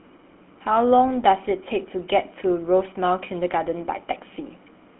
How Long Does IT Take to get to Rosemount Kindergarten By Taxi